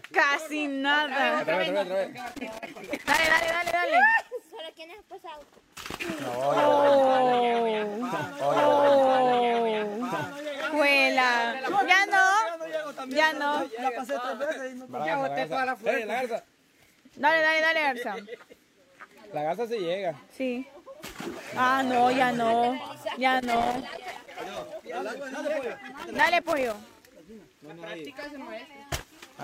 Casi nada. Dale, dale, dale, dale. ¿Solo quién es pesado No, oh. ah, ¡Vuela! Ya no. Ya no. La pasé tres veces y no Ya toda la fuerza. Dale, dale, dale, Garza. La garza se llega. Sí. Ah, no, ya no. Ya no. Dale, pollo. La práctica Ah,